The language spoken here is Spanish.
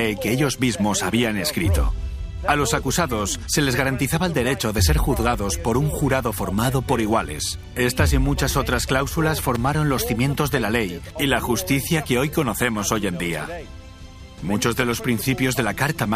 ley que ellos mismos habían escrito. A los acusados se les garantizaba el derecho de ser juzgados por un jurado formado por iguales. Estas y muchas otras cláusulas formaron los cimientos de la ley y la justicia que hoy conocemos hoy en día. Muchos de los principios de la Carta